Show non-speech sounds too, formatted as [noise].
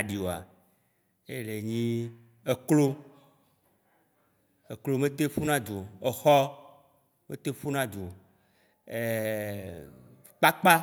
oa, ye le nyi: eklo, eklo metem ƒuna du o, exɔ metem ƒuna du o, [hesitation] kpakpa